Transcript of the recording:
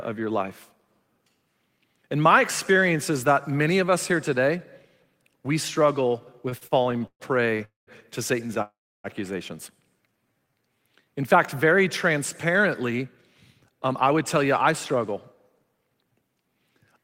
of your life. And my experience is that many of us here today, we struggle with falling prey to Satan's accusations. In fact, very transparently, um, I would tell you I struggle.